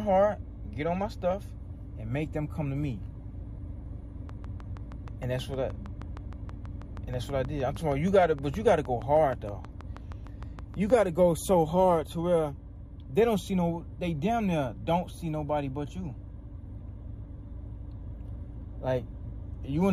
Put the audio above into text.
hard, get on my stuff, and make them come to me. And that's what I and that's what I did. I'm talking you, you gotta but you gotta go hard though. You gotta go so hard to where they don't see no they damn near don't see nobody but you. Like you in